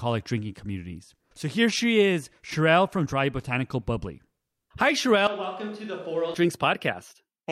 alcoholic drinking communities. So here she is, Sharelle from Dry Botanical Bubbly. Hi, Sharelle. Welcome to the For All Drinks podcast.